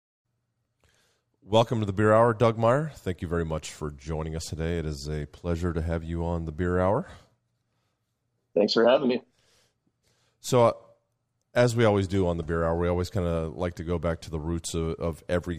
Welcome to the Beer Hour, Doug Meyer. Thank you very much for joining us today. It is a pleasure to have you on the Beer Hour. Thanks for having me. So, uh, as we always do on the Beer Hour, we always kind of like to go back to the roots of, of